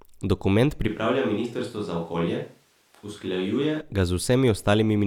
Dokument pripravlja ministrstvo za okolje, usklajuje ga z vsemi ostalimi